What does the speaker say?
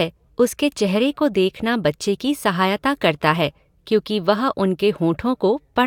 है उसके चेहरे को देखना बच्चे की सहायता करता है क्योंकि वह उनके होठों को